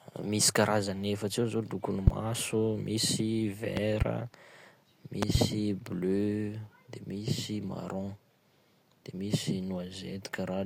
Misy karazany efatsy eo zao lokon'ny maso: misy vert a, misy bleu de misy marron de misy noisette karaha